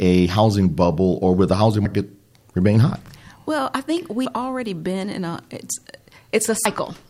a housing bubble or will the housing market remain hot? Well, I think we've already been in a it's it's a cycle.